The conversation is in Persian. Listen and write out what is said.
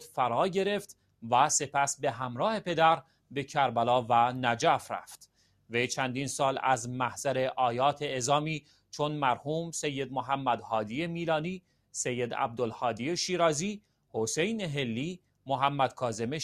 فرا گرفت و سپس به همراه پدر به کربلا و نجف رفت وی چندین سال از محضر آیات ازامی چون مرحوم سید محمد هادی میلانی سید عبدالحادی شیرازی، حسین هلی، محمد کازم